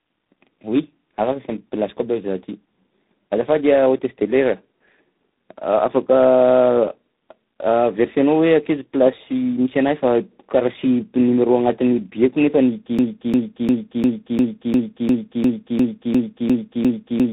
Oy! Sy am'plasiko aby zaho ty. Azafady a hôtesse de l'air! Afaka verifienao hoe akaiza plasy misy anahy karaha sy p- numéro agnatin'ny billet-ko nefany ity